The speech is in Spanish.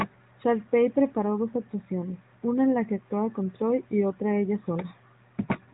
Sharpay preparó dos actuaciones:una en la que actuaba con Troy y otra ella sola.